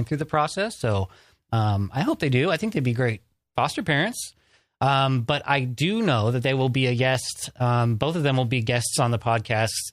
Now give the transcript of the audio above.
through the process. So um, I hope they do. I think they'd be great foster parents. Um, but I do know that they will be a guest. Um, both of them will be guests on the podcast